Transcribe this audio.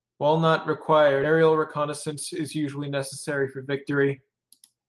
While not required, aerial reconnaissance is usually necessary for victory.